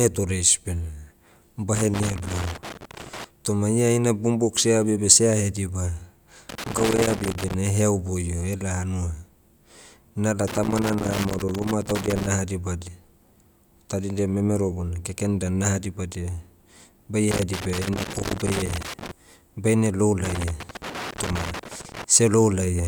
toreis bena, bahenia lou. Toma ia heina boom box eabia beh sea hediba. Gau eabia bena eheau boio ela hanua. Nala tamana naha maoroa ruma taudia naha dibadi. Tadidia memero bona keken dan naha dibadia, baie adibaia heina kohu baie- baine lou laia, toma, selou laia.